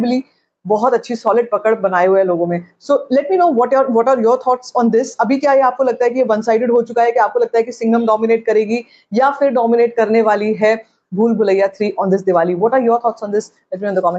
बहुत अच्छी सॉलिड पकड़ बनाए हुए हैं लोगों में so let me know what are what are your thoughts on this अभी क्या ये आपको लगता है कि वन साइडेड हो चुका है कि आपको लगता है कि सिंघम डोमिनेट करेगी या फिर डोमिनेट करने वाली है Bhul 3 on this Diwali. What are your thoughts on this? Let me know in the comment